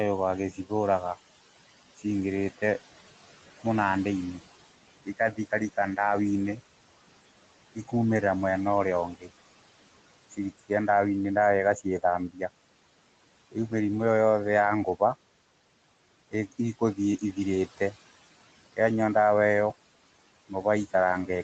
agĩũka agĩcivũũraga ciingĩrĩte mũnanda-inĩ ikathi ikarika ndawa-inĩ ikuumĩrĩra mwenorĩa ũngĩ cirikia ndawa-inĩ ndawa ĩgacithambia, rĩu mĩrimũ ĩyo yoothe ya ngũva ikũthiĩ ithirĩte yanyua ndawa ĩyo rĩrĩa